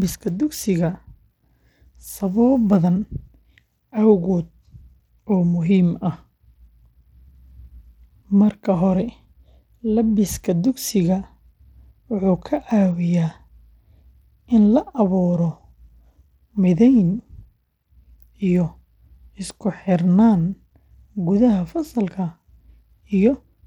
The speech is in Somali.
labiska dugsiga sababo badan awgood oo muhiim ah. Marka hore, labiska dugsiga wuxuu ka caawiyaa in la abuuro mideyn iyo isku xirnaan gudaha fasalka iyo